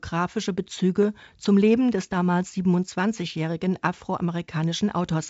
autobiografische Bezüge zum Leben des damals 27-jährigen afroamerikanischen Autors